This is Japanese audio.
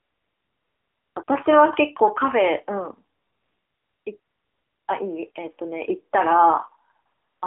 私は結構カフェ、うん、い、あ、いい、えっとね、行ったら、